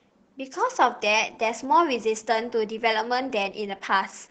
because of that there's more resistance to development than in the past